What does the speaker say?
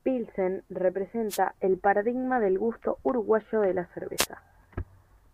Pilsen representa el paradigma del gusto uruguayo de la cerveza.